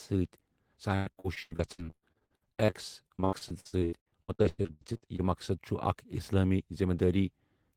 سۭتۍ سانہ کوششہٕ گژھن ایکس مقصدس سۭتۍ متٲثر گژھتھ یہٕ مقصد چھ اَکھ اسلامی ذمہ دأری